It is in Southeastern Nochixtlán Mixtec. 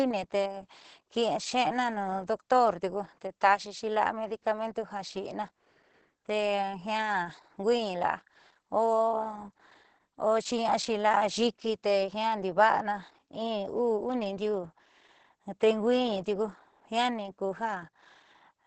xe'ena nuu doctor tiuku ta'axixi la'a medicamente ja xi'ina tee jiaa nkuiiñi la'a o chiiña'axi la'a yiki te jiaa ndiuva'ana in, uu, uni ndiuu tee kuiin tiuku jiaani kuja